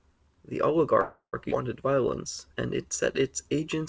The Oligarchy wanted violence, and it set its agents